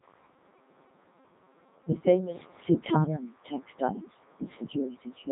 The famous Sitaram Textiles is situated here.